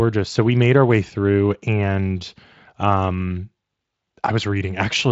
gorgeous. So we made our way through and um I was reading actually